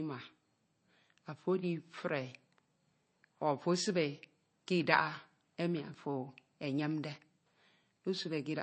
ima, afo edifid ọl afo esibe e k'idaha emi afo eyemde usibe e k'idaha